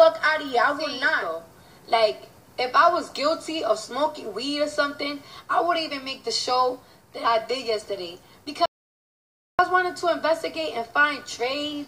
Fuck out of here. I would not. Like, if I was guilty of smoking weed or something, I would not even make the show that I did yesterday. Because cops wanted to investigate and find trade